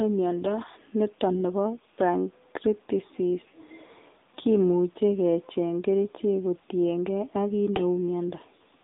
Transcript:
mnyondo niton nebo pancreatisis, kimuche kechengchi kerichek kotien gee ak ki neuu mnyondo